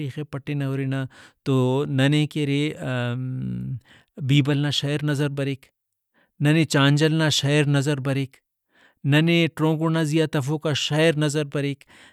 ئے پٹینہ ہُرنہ تو ننے کہ ارے بیبل نا شیئر نا نظر بریک ننے چانجل نا شیئر نظر بریک ننے ٹرونگڑ نا زیہا تفوکا شئیر نظر بریک